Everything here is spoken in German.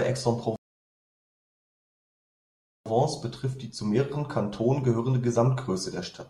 Aix-en-Provence betrifft die zu mehreren Kantonen gehörende Gesamtgröße der Stadt.